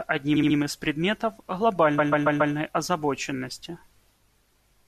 одним из предметов глобальной озабоченности.